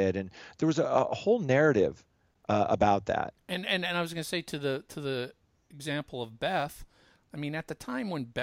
it. And there was a, a whole narrative uh, about that. And and and I was going to say to the to the example of Beth. I mean, at the time when